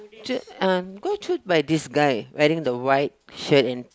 through uh go through by this guy wearing the white shirt and